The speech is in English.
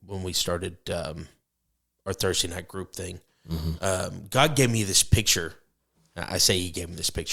when we started um, our Thursday night group thing, mm-hmm. um, God gave me this picture. I say He gave me this picture.